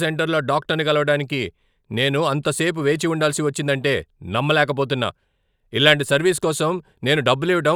సెంటర్లో డాక్టర్ని కలవడానికి నేను అంత సేపు వేచి ఉండాల్సి వచ్చిందంటే నమ్మలేకపోతున్నా! ఇలాంటి సర్వీస్ కోసం నేను డబ్బులివ్వడం